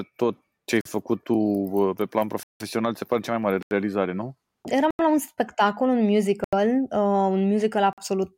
tot ce ai făcut tu uh, pe plan profesional, ți se pare cea mai mare realizare, nu? Eram la un spectacol, un musical, uh, un musical absolut